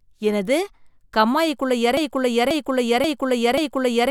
என்னது, கம்மாயிக்குள்ள இறங்கி